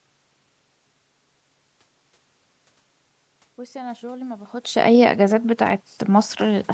بصي انا شغلي ما باخدش اي اجازات بتاعت مصر للاسف